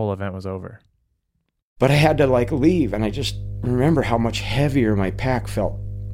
event was over. But I had to like leave, and I just remember how much heavier my pack felt